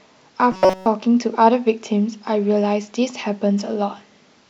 after talking to other victims I realised this happens a lot